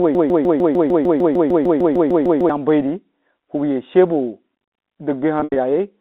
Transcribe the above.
yam bairi hubba ye she abo dagha beh hah mye ya yai